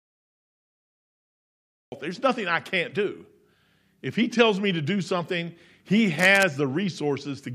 things. There's nothing I can't do. If he tells me to do something, he has the resources to